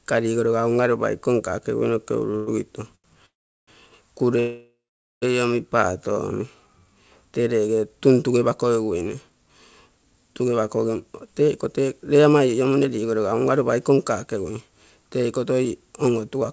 Ikoga ligoroga unga lopa iko nkakegui noke urugito, kukurei omi, paato omi tee lege tantugepogiguine. Iko tee lee ama iniomunne, ligoroga unga lopa lopa iko nkakegui iko toi onotukogin